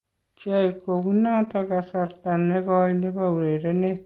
Kiyai kounoto kasarta nekoii nebo urerenet.